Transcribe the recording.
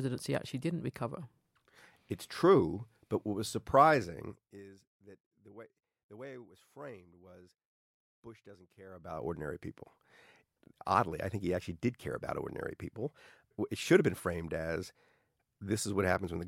presidency actually didn't recover? It's true, but what was surprising is that the way the way it was framed was Bush doesn't care about ordinary people. Oddly, I think he actually did care about ordinary people. It should have been framed as this is what happens when the